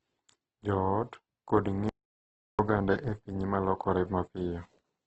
Jo ot, kod ng’eyo oganda e piny ma lokore mapiyo.